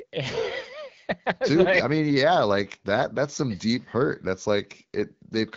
Dude, like, I mean, yeah, like that. That's some deep hurt. That's like it. They've